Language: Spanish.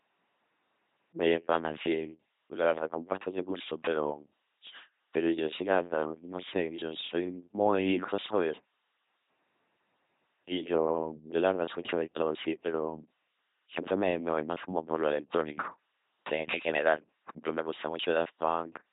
Ve, pana, sí, la verdad comparto ese gusto, pero, pero yo sí, la verdad, no sé, yo soy muy crossover y yo, yo la verdad escucho de todo, sí, pero siempre me, me voy más como por lo electrónico, de- en general. Por ejemplo, me gusta mucho Daft Punk,